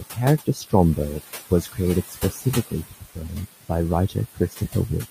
character Stromberg was created specifically for the film by writer Christopher Wood.